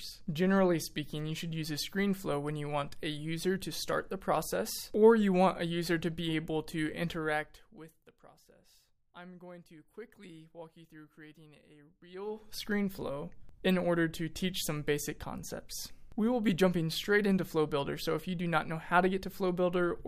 Generally speaking, you should use a screen flow when you want a user to start the process, or you want a user to be able to interact with the process. I'm going to quickly walk you through creating a real screen flow in order to teach some basic concepts. We will be jumping straight into Flow Builder, so if you do not know how to get to Flow Builder